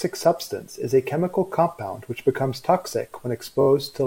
substance is a chemical compound which becomes toxic when exposed to